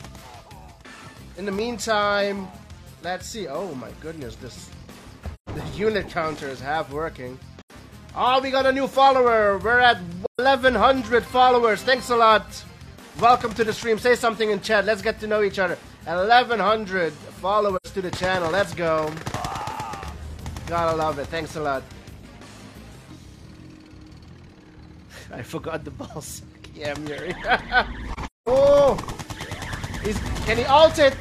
in the meantime, let's see. Oh my goodness, this the unit counter is half working. Oh, we got a new follower. We're at 1,100 followers. Thanks a lot. Welcome to the stream. Say something in chat. Let's get to know each other. 1,100 followers to the channel. Let's go. Gotta love it. Thanks a lot. I forgot the boss. Yeah, Muri. oh! He's, can he alt it?